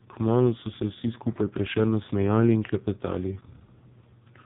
Kmalu so se vsi skupaj prešerno smejali in klepetali.